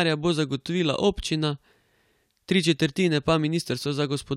bo zagotovila občina, tri četrtine pa ministrstvo za